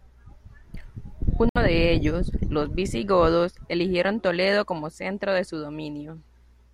Uno de ellos, los visigodos, eligieron Toledo como centro de su dominio.